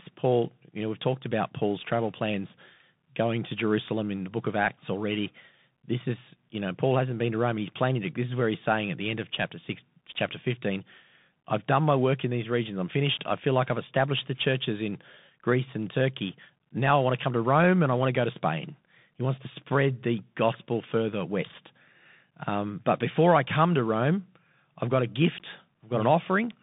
Paul you know, we've talked about Paul's travel plans going to Jerusalem in the book of Acts already. This is, you know, Paul hasn't been to Rome and he's planning to. This is where he's saying at the end of chapter 6, chapter 15, I've done my work in these regions. I'm finished. I feel like I've established the churches in Greece and Turkey. Now I want to come to Rome and I want to go to Spain. He wants to spread the gospel further west. Um, but before I come to Rome, I've got a gift, I've got an offering,